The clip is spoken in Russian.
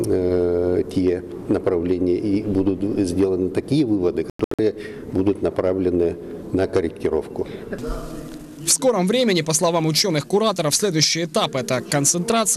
э, те направления и будут сделаны такие выводы, которые будут направлены на корректировку. В скором времени, по словам ученых-кураторов, следующий этап – это концентрация